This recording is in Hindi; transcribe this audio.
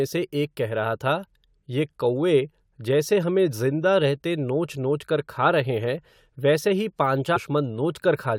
से एक कह रहा था, ये कौए, जैसे हमें ज़िंदा रहते नोच नोच कर खा रहे हैं, वैसे ही पांचाल दुश्मन नोचकर खा